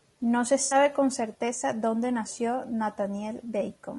No se sabe con certeza donde nació Nathaniel Bacon.